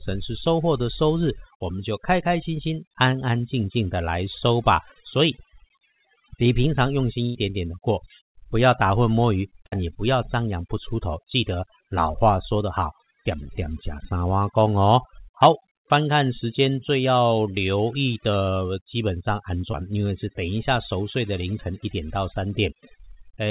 神是收获的收日，我们就开开心心、安安静静的来收吧。所以比平常用心一点点的过，不要打混摸鱼，但也不要张扬不出头。记得老话说得好。点点加三万公哦，好，翻看时间最要留意的，基本上安全，因为是等一下熟睡的凌晨一点到三点，哎，